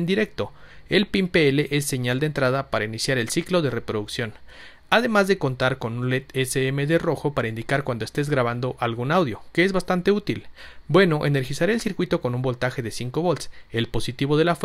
en directo. El pin PL es señal de entrada para iniciar el ciclo de reproducción además de contar con un LED SMD rojo para indicar cuando estés grabando algún audio, que es bastante útil. Bueno, energizaré el circuito con un voltaje de 5 volts, el positivo de la